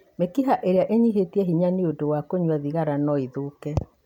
Mĩkiha ĩrĩa ĩnyihĩte hinya nĩ ũndũ wa kũnyua thigara no ĩthoke.